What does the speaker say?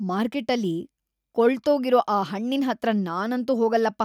ಮಾರ್ಕೆಟ್ಟಲ್ಲಿ ಕೊಳ್ತೋಗಿರೋ ಆ ಹಣ್ಣಿನ್ ಹತ್ರ ನಾನಂತೂ ಹೋಗಲ್ಲಪ್ಪ.